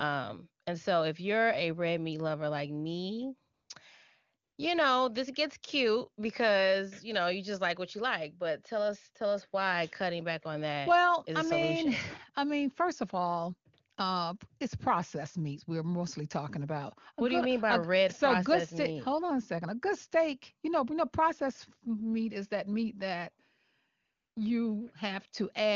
Um, and so, if you're a red meat lover like me, you know this gets cute because you know you just like what you like. But tell us, tell us why cutting back on that. Well, is a I solution. I mean, first of all. Uh, it's processed meats we're mostly talking about. A what good, do you mean by a, red so processed good steak, meat? Hold on a second. A good steak, you know, you know, processed meat is that meat that you have to add